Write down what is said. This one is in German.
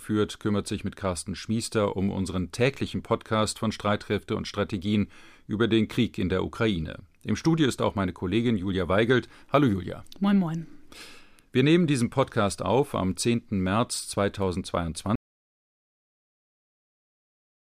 führt, kümmert sich mit Carsten Schmiester um unseren täglichen Podcast von Streitkräfte und Strategien über den Krieg in der Ukraine. Im Studio ist auch meine Kollegin Julia Weigelt. Hallo Julia. Moin, moin. Wir nehmen diesen Podcast auf am 10. März 2022 auf